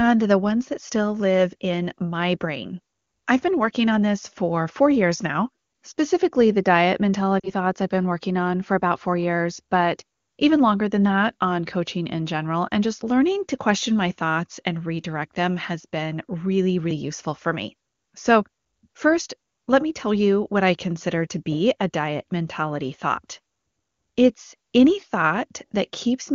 and the ones that still live in my brain. I've been working on this for four years now, specifically the diet mentality thoughts I've been working on for about four years, but even longer than that on coaching in general. And just learning to question my thoughts and redirect them has been really, really useful for me. So, first, let me tell you what I consider to be a diet mentality thought. It's any thought that keeps